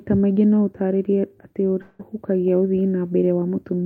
Maita maingĩ no ũtarĩrie atĩ ũrĩa ũhukagia ũthii wa nambere wa mũtumia